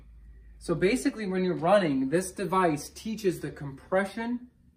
So basically when you're running, this device teaches the compression